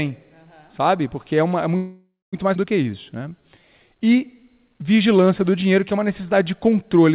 uhum. sabe? Porque é, uma, é muito mais do que isso, né? E vigilância do dinheiro, que é uma necessidade de controle